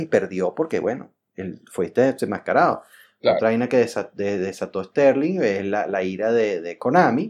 y perdió porque, bueno, él fue este desmascarado. la Otra vaina que desató, Sterling es la, la ira de, de Konami,